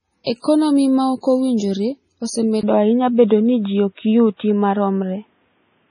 Ekonomi ma ok owinjore osemedo ahinya bedo ni ji ok yuti maromre.